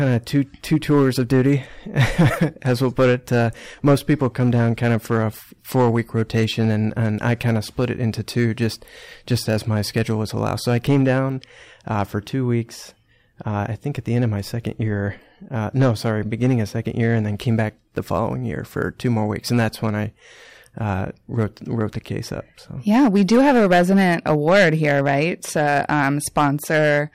kind of two two tours of duty, as we'll put it. Uh, most people come down kind of for a f- four week rotation, and, and I kind of split it into two, just just as my schedule was allowed. So I came down uh, for two weeks. Uh, I think at the end of my second year, uh, no, sorry, beginning of second year, and then came back the following year for two more weeks, and that's when I uh, wrote wrote the case up. So. Yeah, we do have a resident award here, right? To um, sponsor